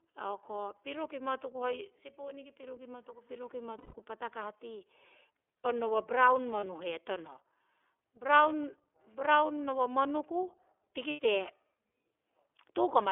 hoko pirukimo tuku hoi sipuni pirukimo tuku, pirukimo tuku patakah ti honowo baraunu raisi monuhe tono. Baraunu honowo tikite tu koh